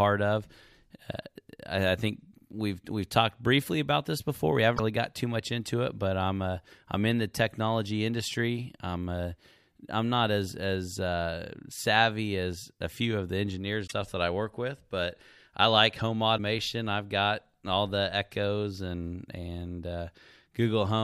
part of. Uh, I, I think we've we've talked briefly about this before. We haven't really got too much into it, but I'm a I'm in the technology industry. I'm a I'm not as as uh, savvy as a few of the engineers stuff that I work with, but I like home automation. I've got all the echoes and and uh, Google